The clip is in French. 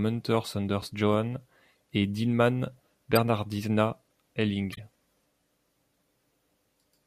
Munters Anders Johan et d'Hilman Bernhardina Helling.